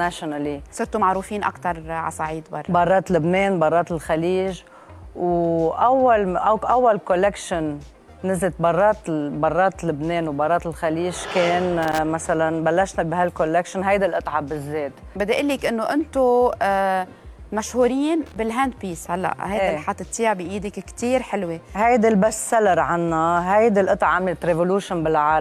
انترناشونالي صرتوا معروفين اكثر على صعيد برا برات لبنان برات الخليج واول اول كولكشن نزلت برات برات لبنان وبرات الخليج كان آه، مثلا بلشنا بهالكولكشن هيدا القطعه بالذات بدي اقول لك انه انتم آه، مشهورين بالهاند بيس هلا هيدا ايه. اللي حاطتيها بايدك كثير حلوه هيدي البست سيلر عنا هيدي القطعه عملت ريفولوشن بالعالم